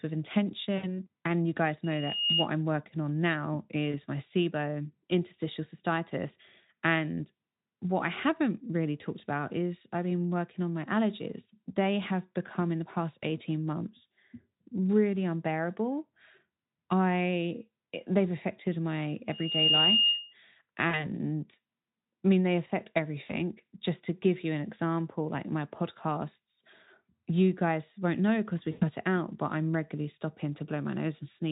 with intention. And you guys know that what I'm working on now is my SIBO, interstitial cystitis. And what I haven't really talked about is I've been working on my allergies. They have become, in the past 18 months, really unbearable. I they've affected my everyday life and I mean they affect everything. Just to give you an example, like my podcasts, you guys won't know because we cut it out, but I'm regularly stopping to blow my nose and